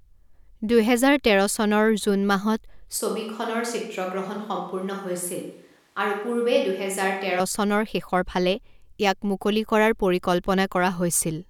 দুহেজাৰ তেৰ চনৰ জুন মাহত ছবিখনৰ চিত্ৰগ্ৰহণ সম্পূৰ্ণ হৈছিল আৰু পূৰ্বে দুহেজাৰ তেৰ চনৰ শেষৰ ফালে ইয়াক মুকলি কৰাৰ পৰিকল্পনা কৰা হৈছিল।